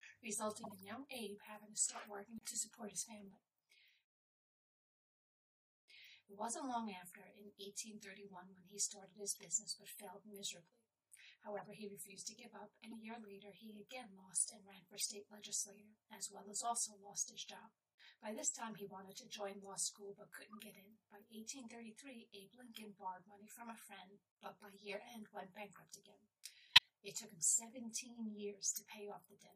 resulting in young Abe having to start working to support his family. It wasn't long after, in 1831, when he started his business but failed miserably. However, he refused to give up, and a year later he again lost and ran for state legislator, as well as also lost his job. By this time, he wanted to join law school but couldn't get in. By 1833, Abe Lincoln borrowed money from a friend, but by year end went bankrupt again. It took him 17 years to pay off the debt.